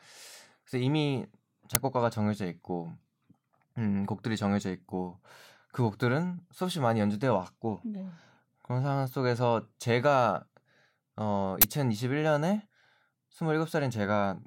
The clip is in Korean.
그래서 이미 작곡가가 정해져 있고 음 곡들이 정해져 있고 그 곡들은 수없이 많이 연주되어 왔고 네. 그런 상황 속에서 제가 어 2021년에 27살인 제가